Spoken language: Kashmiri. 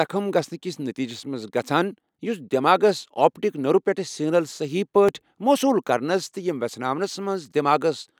زخٕم گَژھنہٕ کِس نٔتیٖجس منٛز گَژھان، یُس دٮ۪ماغس آپٹِک نٔرٛو پیٚٹھٕ سِگنَلہٕ صحیٖح پٲٹھۍ موصوٗل كرنس تہٕ یِم ویژھناونس منز دیماغس